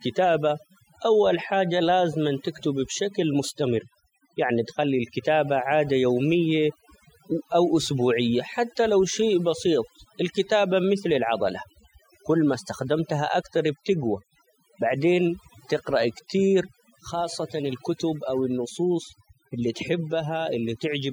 الكتابة أول حاجة لازما تكتب بشكل مستمر، يعني تخلي الكتابة عادة يومية -و-أو أسبوعية حتى لو شيء بسيط، الكتابة مثل العضلة كل ما استخدمتها أكتر بتقوى، بعدين تقرأ كتير خاصة الكتب أو النصوص اللي تحبها اللي تعجبك